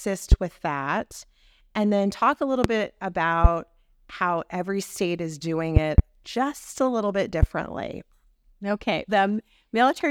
assist with that? And then talk a little bit about how every state is doing it just a little bit differently. Okay. The military